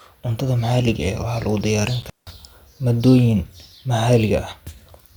Cuntada maxaliga ah waxaa lagu diyaarin maaddooyinka maxaliga ah.